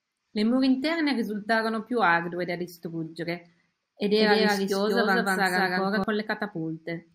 Le mura interne risultarono più ardue da distruggere, ed era rischioso avanzare ancora con le catapulte.